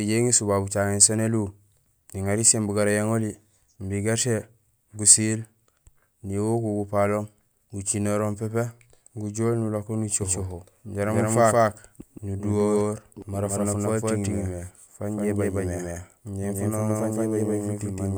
béjoow iŋésul babu bucaŋéén sén éluw niŋaar iséén bugara yaŋolil imbi gersee gusiil niwogul gupaloom, gucinoroom pépé gojool nulako nucoho jaraam ufaak, nuduhoor mara funaak fatiiŋ mé fan injé ibajimé. Injé funagoom faan ibajimé éni futiiŋ ma